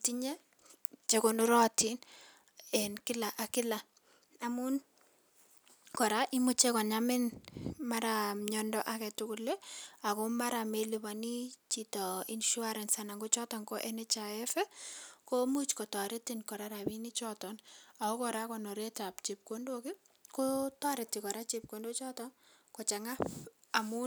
itinye chekonorotin en kila ak kila amun imuche konamin maran miondo agetugul ii ako maran meliboni chito insurance anan kochoton NHIF ii komuch kotoretin koraa rabinichoton, ako koraaa konoretab chepkondochoton ii kotoreti koraa chepkondochoton kochangaa amun